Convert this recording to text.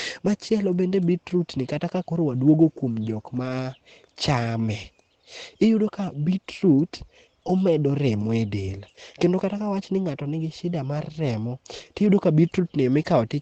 Machielo bende beetroot ni kata ka koro waduogo kuom jok machame, iyudo ka beetroot, omedo remo e del. Kendo kata ka wawach ni ng'ato nigi shida mar remo, tiyudo ka beetroot ni mikawo to